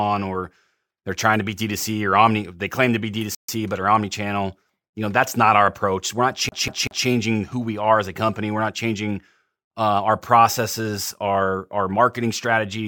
or they're trying to be D2C or Omni. They claim to be D2C but are Omni channel. You know, that's not our approach. We're not changing who we are as a company. We're not changing uh, our processes, our our marketing strategies.